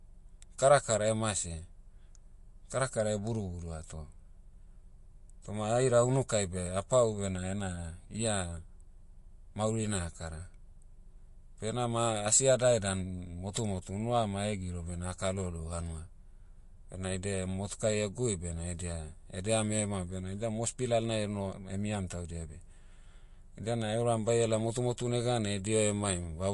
Karakara mase. Karakara buruburua toh- toma aida unukai beh apau bena ena- ia, maurina akara. Toh enama, asi adae dan, motumotu. Unuam a'hegiro bena akalo lou hanua. Ona ede, motukai gui bena edia, edeam ema bena idia mosbi lalonai noh- miam taudia beh. Idia na euram baiela motumotu neganai e'diho emaim